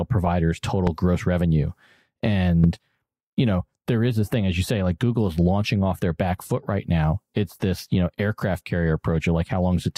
provider's total gross revenue, and you know there is this thing, as you say, like Google is launching off their back foot right now. It's this, you know, aircraft carrier approach. Or like, how long does it